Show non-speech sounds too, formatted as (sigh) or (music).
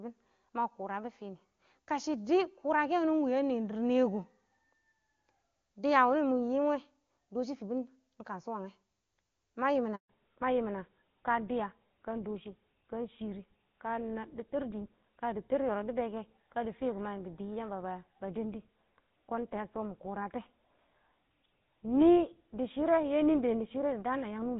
fɪbɪn, ma kʊrabɔ fɪ nɪ, kashɪ dɪ kʊrakɛ wɪnɪ ɪng wa a nɪɪn dɪrr nɪyɛ kʊ, (noise) dɪya wɪnɪ mɪ yɪɪm wɛ, dɔshɪ fɪbɪn ɪng kashɔ wanghɪn, ma yɪmɪn ma yɪmɪn a, ka ɪng dɪya ka ɪng dɔshi ka ɪng shɪrɪ ka ɪng dɪ teer dɪɪn ka dɪɪn teer yɔrɔb dɪ bɛ kɛ kɔ, ka dɪ fɪyɛ kʊ, ma yɪmbɔ dɪ yanba ba dɛɛn dɪ, kɔn ɪng tɛshɔ mɪ kuratɛ, nɪ dɪ shɪrɛ, yɛ nɪ ɪng been dɪ shɪrɛ, daan na yang nungdə